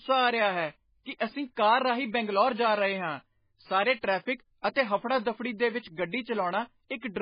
ਗੁੱਸਾ ਆ ਰਿਹਾ ਹੈ ਕੀ ਅਸੀਂ ਕਾਰ ਰਾਹੀਂ ਬੰਗਲੌਰ ਜਾ ਰਹੇ ਹਾਂ ਸਾਰੇ ਟ੍ਰੈਫਿਕ ਅਤੇ ਹਫੜਾ ਦਫੜੀ ਦੇ ਵਿੱਚ ਗੱਡੀ ਚੱਲਾਉਣਾ ਇੱਕ